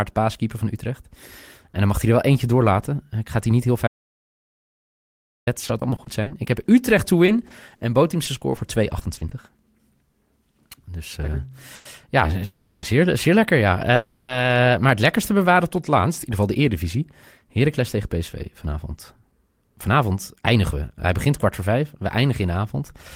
Maarten Paaskeeper van Utrecht. En dan mag hij er wel eentje doorlaten. Ik ga die niet heel fijn bet zou het allemaal goed zijn. Ik heb Utrecht to win en Botimse score voor 2,28. Dus eh, ja, zeer, zeer lekker ja. Eh, maar het lekkerste bewaren tot laatst, in ieder geval de Eredivisie. Heracles tegen PSV vanavond. Vanavond eindigen we. Hij begint kwart voor vijf. We eindigen in de avond.